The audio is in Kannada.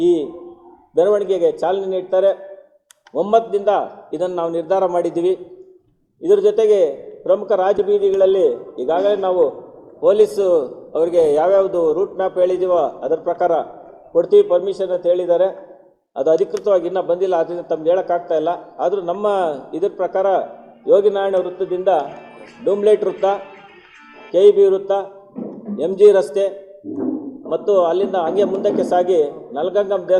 ಈ ಮೆರವಣಿಗೆಗೆ ಚಾಲನೆ ನೀಡ್ತಾರೆ ಒಮ್ಮತದಿಂದ ಇದನ್ನು ನಾವು ನಿರ್ಧಾರ ಮಾಡಿದ್ದೀವಿ ಇದರ ಜೊತೆಗೆ ಪ್ರಮುಖ ರಾಜಬೀದಿಗಳಲ್ಲಿ ಈಗಾಗಲೇ ನಾವು ಪೊಲೀಸು ಅವರಿಗೆ ಯಾವ್ಯಾವುದು ರೂಟ್ ಮ್ಯಾಪ್ ಹೇಳಿದ್ದೀವೋ ಅದರ ಪ್ರಕಾರ ಕೊಡ್ತೀವಿ ಪರ್ಮಿಷನ್ ಅಂತ ಹೇಳಿದ್ದಾರೆ ಅದು ಅಧಿಕೃತವಾಗಿ ಇನ್ನೂ ಬಂದಿಲ್ಲ ಆದ್ದರಿಂದ ತಮ್ಗೆ ಹೇಳೋಕ್ಕಾಗ್ತಾ ಇಲ್ಲ ಆದರೂ ನಮ್ಮ ಇದ್ರ ಪ್ರಕಾರ ಯೋಗಿನಾರಾಯಣ ವೃತ್ತದಿಂದ ಡೂಮ್ಲೇಟ್ ವೃತ್ತ ಕೆ ಇ ಬಿ ವೃತ್ತ ಎಮ್ ಜಿ ರಸ್ತೆ ಮತ್ತು ಅಲ್ಲಿಂದ ಹಂಗೆ ಮುಂದಕ್ಕೆ ಸಾಗಿ ನಲ್ಗಂಗಂ